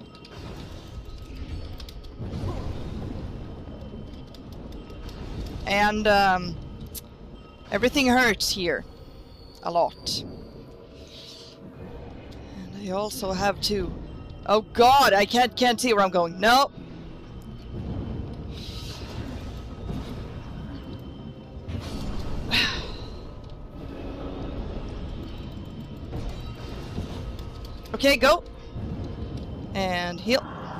And um, everything hurts here a lot. I also have to... Oh god, I can't, can't see where I'm going. No! okay, go! And heal.